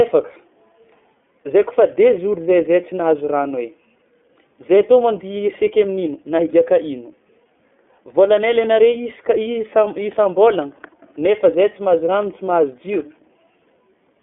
lefaka? Zahay koa fa deux jours zay zahay tsy nahazo rano e, zahay tô andia hisaiky amin'ino na higiàka ino?! Vôlanay alainare isaka isa- isam-bôlagna nefa zahay tsy mahazo rano tsy mahazo jiro,